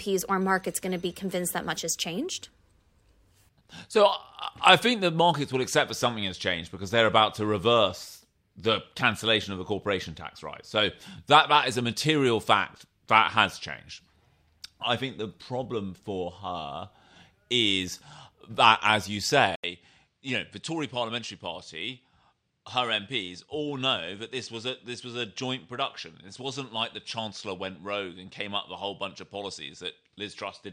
MPs or markets, going to be convinced that much has changed? So I think the markets will accept that something has changed because they're about to reverse the cancellation of the corporation tax rise. So that that is a material fact that has changed. I think the problem for her is that, as you say, you know, the Tory parliamentary party her MPs all know that this was a this was a joint production. This wasn't like the Chancellor went rogue and came up with a whole bunch of policies that Liz Truss